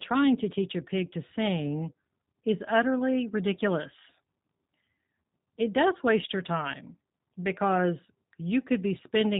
trying to teach a pig to sing is utterly ridiculous. It does waste your time because you could be spending